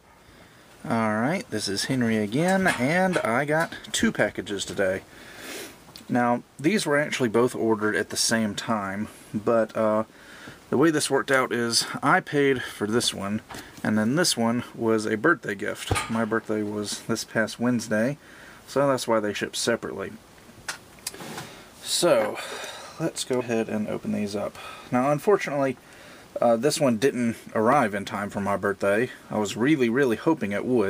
Alright, this is Henry again, and I got two packages today. Now, these were actually both ordered at the same time, but uh, the way this worked out is I paid for this one, and then this one was a birthday gift. My birthday was this past Wednesday, so that's why they ship separately. So, let's go ahead and open these up. Now, unfortunately, uh, this one didn't arrive in time for my birthday. I was really, really hoping it would,